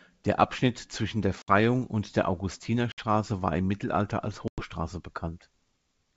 Der Abschnitt zwischen der Freyung und der Augustinerstraße war im Mittelalter als "Hochstraße" bekannt.